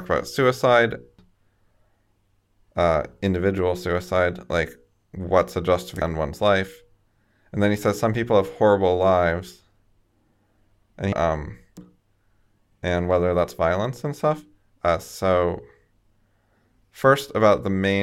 about suicide uh, individual suicide, like what's a justification end one's life. And then he says some people have horrible lives. And um, them and whether that's violence and stuff. Uh, so First, about the main